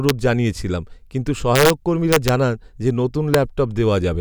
অনুরোধ জানিয়েছিলাম কিন্তু সহায়ক কর্মীরা জানান যে নতুন ল্যাপটপ দেওয়া যাবে